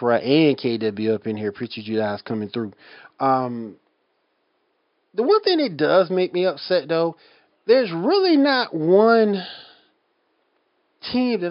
and KW up in here. Appreciate you guys coming through. Um, the one thing that does make me upset though, there's really not one team that